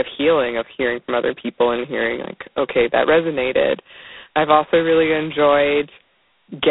of healing of hearing from other people and hearing like okay that resonated i've also really enjoyed